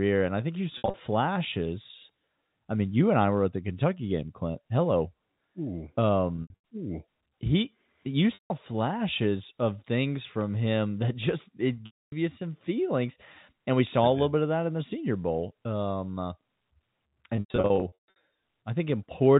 career. And I think you saw flashes. I mean, you and I were at the Kentucky game, Clint. Hello. Ooh. Um Ooh. he you saw flashes of things from him that just it you some feelings. And we saw a little bit of that in the senior bowl. Um and so I think important